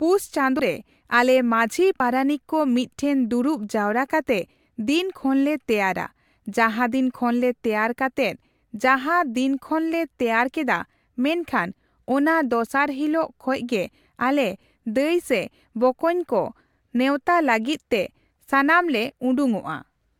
ᱯᱩᱥᱪᱟᱸᱫᱚ ᱨᱮ ᱟᱞᱮ ᱢᱟᱹᱡᱷᱤ ᱯᱟᱨᱟᱱᱤᱠ ᱠᱚ ᱢᱤᱫ ᱴᱷᱮᱱ ᱫᱩᱲᱩᱵ ᱡᱟᱨᱣᱟ ᱠᱟᱛᱮᱜ ᱫᱤᱱᱠᱷᱚᱱᱞᱮ ᱛᱮᱭᱟᱨᱟ ᱡᱟᱦᱟᱫᱤᱱ ᱠᱷᱚᱱᱞᱮ ᱛᱮᱭᱟᱨ ᱠᱟᱛᱮᱫ ᱡᱟᱦᱟᱸ ᱫᱤᱱᱠᱷᱚᱱ ᱞᱮ ᱛᱮᱭᱟᱨ ᱠᱮᱫᱟ ᱢᱮᱱᱠᱷᱟᱱ ᱚᱱᱟ ᱫᱚᱥᱟᱨ ᱦᱤᱞᱟᱹᱜ ᱠᱷᱚᱡᱜᱮ ᱟᱞᱮ ᱫᱟᱹᱭ ᱥᱮ ᱵᱚᱠᱚᱧᱠᱚᱧ ᱠᱚ ᱱᱮᱣᱛᱟ ᱞᱟᱹᱜᱤᱫ ᱛᱮ ᱥᱟᱱᱟᱢᱞᱮ ᱩᱰᱩᱝᱚᱜᱼᱟ ᱾